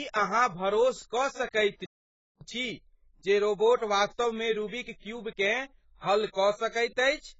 अहाँ भरोस कऽ सकैत छी जे रोबोट वास्तवमे रूबिक क्यूबकेँ हल कऽ सकैत अछि?